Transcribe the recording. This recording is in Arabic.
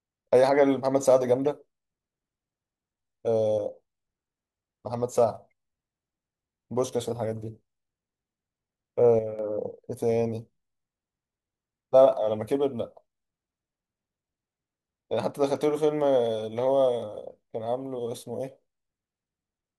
اي حاجه لمحمد سعد جامده أه محمد سعد بوشكاش الحاجات دي أه... ايه تاني لا لا لما كبر يعني حتى دخلت له فيلم اللي هو كان عامله اسمه ايه